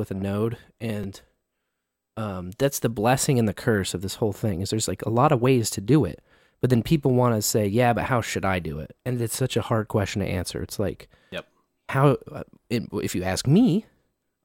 with a node, and um, that's the blessing and the curse of this whole thing. Is there's like a lot of ways to do it, but then people want to say, yeah, but how should I do it? And it's such a hard question to answer. It's like, yep, how? Uh, if you ask me,